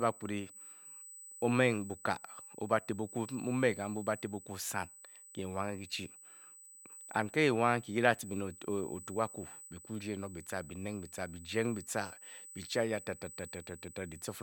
bakut o-mee buka o-bati, kiinwange kyi-kutong A kii nwong adyi kyidacibi ne otukaku bga-kuryi enop byi-ca, byi-gee ng byi-ca tete dyicoforong